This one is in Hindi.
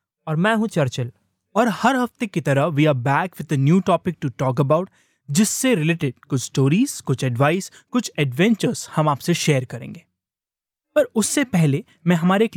और मैं हूँ चर्चिल और हर हफ्ते की तरह we are back with new topic to talk about जिससे रिलेटेड कुछ स्टोरीज कुछ एडवाइस कुछ एडवेंचर्स हम आपसे शेयर करेंगे पर उससे पहले मैं हमारे एक